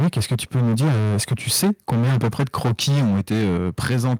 est-ce que tu peux nous dire, euh, est-ce que tu sais combien à peu près de croquis ont été euh, présentés